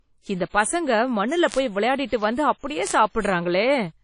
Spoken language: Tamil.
இந்த பசங்க மண்ணுல போய் விளையாடிட்டு வந்து அப்படியே சாப்பிடுறாங்களே.